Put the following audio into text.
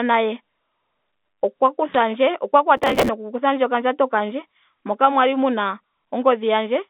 naye okwa kuthandje. okwa kwatandje noku kuthandje okandjato kandje moka mwali muna ongodhi yandje